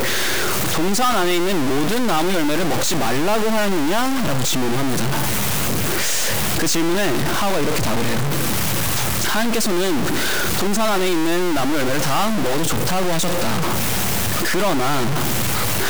동산 안에 있는 모든 나무 열매를 먹지 말라고 하였느냐? 라고 질문을 합니다. 그 질문에 하와가 이렇게 답을 해요. 하나님께서는 동산 안에 있는 나무 열매를 다 먹어도 좋다고 하셨다. 그러나